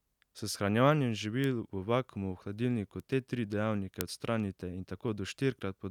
S shranjevanjem živil v vakuumu v hladilniku te tri dejavnike odstranite in tako do štirikrat